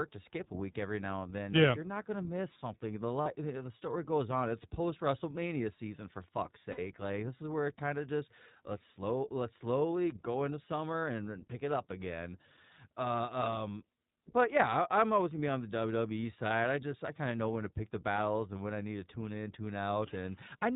to skip a week every now and then. Yeah. Like, you're not going to miss something. The li- the story goes on. It's post WrestleMania season for fuck's sake. Like this is where it kind of just let's slow let's slowly go into summer and, then pick it up again. Uh, um, but yeah, I'm always gonna be on the WWE side. I just I kind of know when to pick the battles and when I need to tune in, tune out, and I